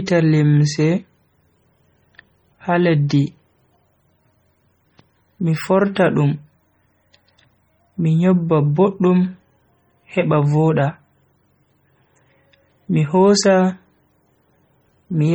limse ha leddi mi forta dum, mi nyobba boddum heba voda, mi hosa mi